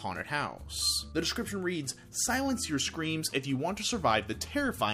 haunted house. The description reads, silence your screams if you want to survive the terrifying